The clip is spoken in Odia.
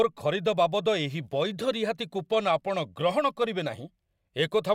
ଖରିଦ ବାବଦ ଏହି ବୈଧ ରିହାତି କୁପନ୍ ଆପଣ ଗ୍ରହଣ କରିବେ ନାହିଁ, ଏକଥା